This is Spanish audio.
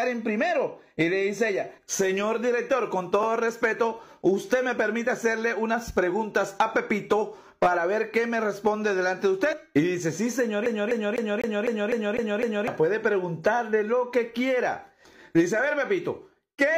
en primero. Y le dice ella, señor director, con todo respeto, usted me permite hacerle unas preguntas a Pepito para ver qué me responde delante de usted. Y dice, sí señorita, puede preguntarle lo que quiera. dice, a ver Pepito, ¿Qué